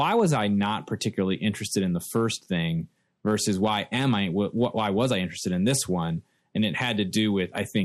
was I not particularly interested in the first thing versus why am I wh- why was I interested in this one? And it had to do with I think